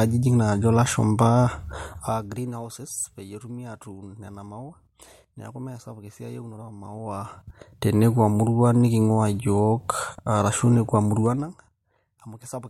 naajo lashumpa, greenhouses peyie etumi atuun nena maawa, neeku mme sapuk esiai eunore oo maawa, tenekua muruan niking'uaa yiook, arashu nekua muruan ang'.amu sapuk